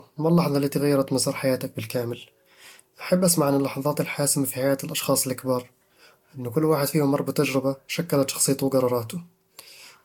"ما اللحظة الي غيرت مسار حياتك بالكامل؟" أحب أسمع عن اللحظات الحاسمة في حياة الأشخاص الكبار، لأن كل واحد فيهم مر بتجربة شكلت شخصيته وقراراته